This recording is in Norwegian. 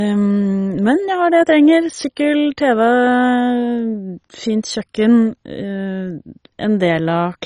Men jeg har det jeg trenger, sykkel, TV, fint kjøkken, d en del av